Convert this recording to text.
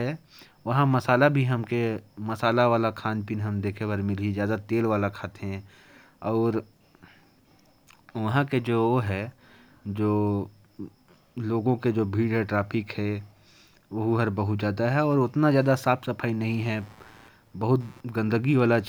में ज्यादा